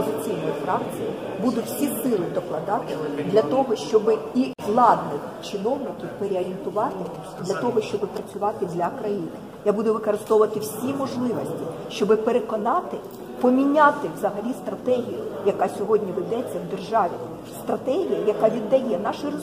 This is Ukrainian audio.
опозиційної фракції, буду всі сили докладати для того, щоб і владних чиновників переорієнтувати для того, щоб працювати для країни. Я буду використовувати всі можливості, щоб переконати, поміняти взагалі стратегію, яка сьогодні ведеться в державі. Стратегія, яка віддає наші